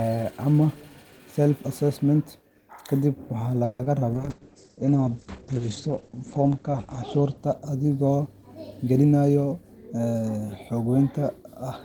Self-Assessment. Kadib, waxaa lagaa rabaa inaad buuxiso foomamka canshuurta adigoo gelinaya xogta saxda ah